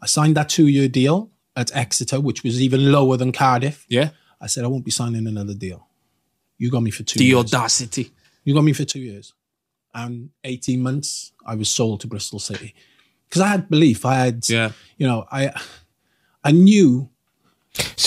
I signed that two year deal at Exeter, which was even lower than Cardiff. Yeah. I said, I won't be signing another deal. You got me for two the years. audacity. You got me for two years. And 18 months, I was sold to Bristol City. Because I had belief. I had, yeah. you know, I I knew. So